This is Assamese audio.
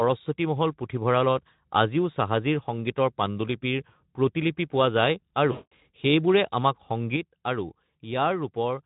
সৰস্বতী মহল পুথিভঁৰালত আজিও চাহাজীৰ সংগীতৰ পাণ্ডুলিপিৰ প্ৰতিলিপি পোৱা যায় আৰু সেইবোৰে আমাক সংগীত আৰু ইয়াৰ ৰূপৰ